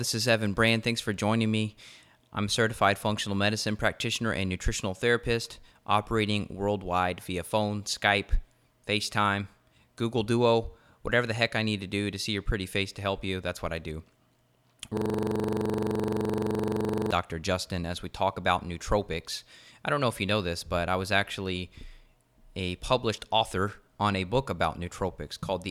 this is Evan Brand. Thanks for joining me. I'm a certified functional medicine practitioner and nutritional therapist, operating worldwide via phone, Skype, FaceTime, Google Duo, whatever the heck I need to do to see your pretty face to help you. That's what I do. We're Dr. Justin as we talk about nootropics. I don't know if you know this, but I was actually a published author on a book about nootropics called The